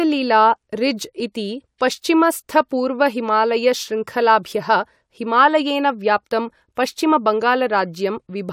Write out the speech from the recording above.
Singalila ridge इति पश्चिमस्थपूर्वहिमालयशृङ्खलाभ्यः हिमालयेन व्याप्तं पश्चिमबङ्गालराज्यं